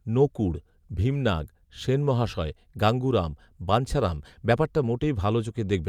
নকূড়, ভীমনাগ, সেনমহাশয়, গাঙ্গুরাম, বাঞ্ছারাম ব্যাপারটা মোটেই ভাল চোখে দেখবেন